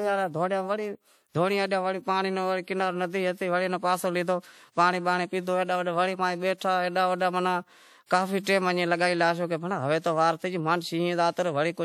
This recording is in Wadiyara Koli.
آوے تو وڑے آئے دہوڑیا دہوڑی ہالیا وڑے پانڑی رو کنارو ندیا رو وڑے پاسو لیدہو پانڑی بانڑی پیدہو وڑے ماہیں بیٹھا ماناں ہیڈاں ہوڈاں کافی ٹیم لگائی لاشو ماناں ہوے تو کافی وار تھے گئی شینہں بھی زاتو رہیو وڑے کو